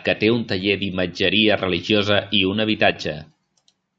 que té un taller d'imatgeria religiosa i un habitatge.